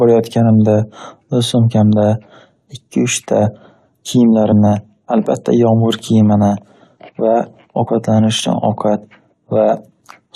borayotganimda va sumkamda ikki uchta kiyimlarimni albatta yomg’ir kiyimini va ovqatlanish uchun ovqat va